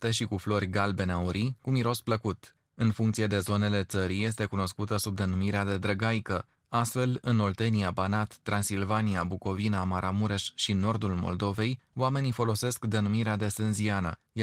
și cu flori galbene aurii, cu miros plăcut. În funcție de zonele țării este cunoscută sub denumirea de drăgaică, Astfel, în Oltenia, Banat, Transilvania, Bucovina, Maramureș și nordul Moldovei, oamenii folosesc denumirea de sânziana, iar